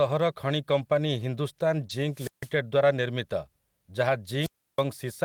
ସହର ଖଣି company Hindustan zinc limited ଦ୍ୱାରା ନିର୍ମିତ, ଯାହା ଜିଙ୍କ୍ ସୀସା